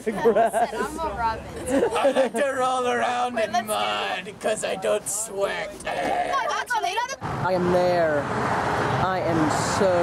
rat. I'm a rabbit. I like to roll around Wait, in mud because I don't sweat. My are made out of... I am there. I am so